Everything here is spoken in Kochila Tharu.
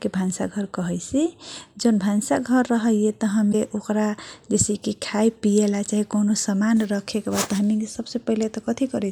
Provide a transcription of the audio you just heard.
के भान्साघर कैसी जाउन भान्सा घर रहइए त हामिन ओकरा खाए पिएला चाहे कौनु समान राखेवाला ओकारा सबसे पहिले